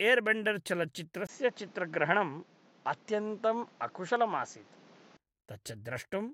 Airbender चलच्चित्रस्य चित्रग्रहणम् अत्यन्तम् अकुशलम् आसीत्, तच्च द्रष्टुं